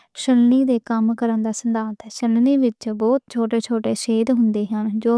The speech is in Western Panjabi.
چھلنی دے کم کرن دا سدھان ایہ ہے کہ چھلنی وِچ وڈّ چھوٹے چھوٹے چھِدر ہوندے نیں، جو